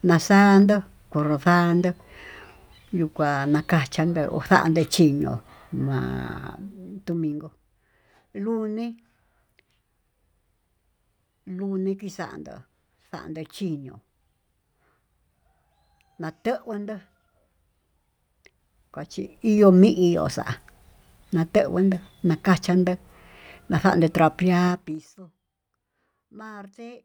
na'a xanduu kunró xanduu yuu kuá nakaxhi'á xinguo nechino'o ma'a domingo, luenes luenes kixanduu xanduu chiñio'o nateundó kochi iho mii kuxa'a natunguto naka xandó, nakenduu trapiar pizo martes